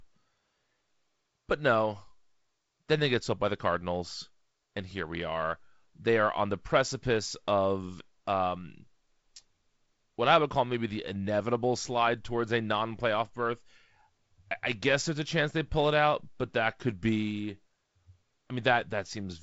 But no, then they get swept by the Cardinals, and here we are. They are on the precipice of um, what I would call maybe the inevitable slide towards a non playoff berth. I guess there's a chance they pull it out, but that could be I mean that that seems